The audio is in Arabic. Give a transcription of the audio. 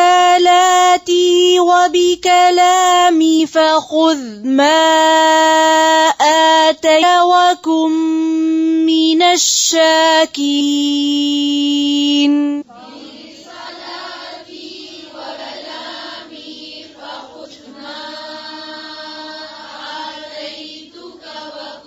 برسالاتي وبكلامي فخذ ما آتيتك وكن من الشاكرين